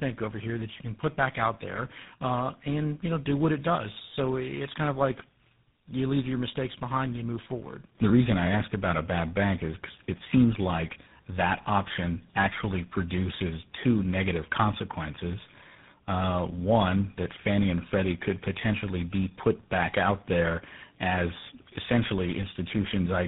bank over here that you can put back out there uh, and you know do what it does so it's kind of like you leave your mistakes behind and you move forward the reason i ask about a bad bank is it seems like that option actually produces two negative consequences. Uh, one, that Fannie and Freddie could potentially be put back out there as essentially institutions